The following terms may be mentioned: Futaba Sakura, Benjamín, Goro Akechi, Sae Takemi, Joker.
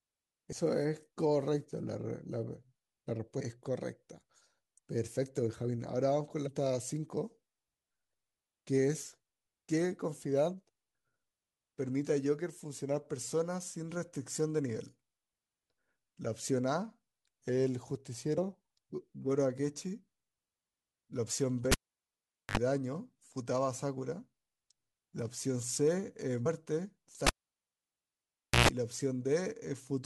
Eso es correcto. La, re- la- la respuesta es correcta. Perfecto, Benjamín. Ahora vamos con pregunta 5, que es ¿qué confidad Permite a Joker funcionar personas sin restricción de nivel. La opción A, el justiciero Go- Goro Akechi. La opción B ermitaño Futaba Sakura. La opción C es muerte Sae Y la opción D es